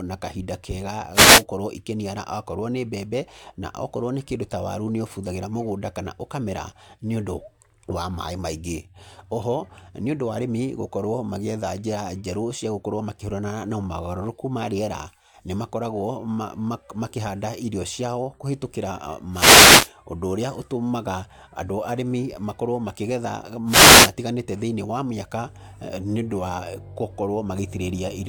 na kahinda kega ga gũkorwo ikĩniara okorwo nĩ mbembe, na okorwo nĩ kĩndũ ta waru nĩ ũbuthagĩra mũgũnda kana ũkamera nĩ ũndũ wa maĩ maingĩ. Oho, nĩ ũndũ wa arĩmi gũkorwo magĩetha njĩra njerũ cia gũkorwo makĩhũrana na mogarũrũku ma rĩera, nĩ makoragwo makĩhanda irio ciao kũhĩtũkĩra maĩ, ũndũ ũrĩa ũtũmaga andũ arĩmi makorwo makĩgetha maita matiganĩte thĩiniĩ wa mĩaka, nĩ ũndũ wa gũkorwo magĩitĩrĩria irio